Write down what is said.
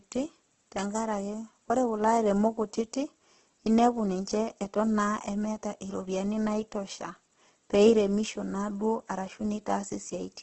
tenkara ake ore kulo airemok kutiti, inepu ninche eton naa meata iropiani naitosha, peiremisho naa duo arshu neitaas isiatin